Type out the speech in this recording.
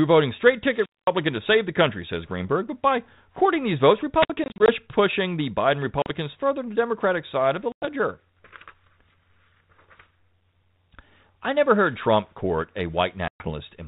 voting straight Republican to save the country, says Greenberg. But by courting these votes, Republicans risk pushing the Biden Republicans further to the Democratic side of the ledger. I never heard Trump court a white nationalist in